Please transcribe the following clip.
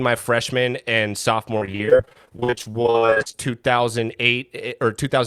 my freshman and sophomore year which was 2008 eh, or 2009